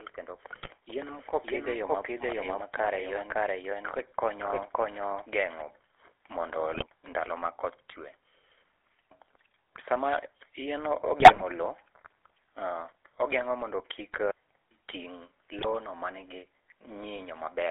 kendo yien ka opithie e yo makare konyo geng'o moondo ndalo ma koth chwe. Sama yien ogeng'o lowo, ogeng'o mondo kik ting' lowno manigi nyinyo maber